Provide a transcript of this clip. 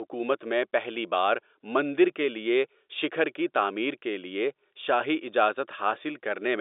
حکومت میں پہلی بار مندر کے لیے شکھر کی تعمیر کے لیے شاہی اجازت حاصل کرنے